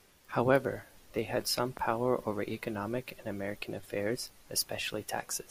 However, they had some power over economic and American affairs, especially taxes.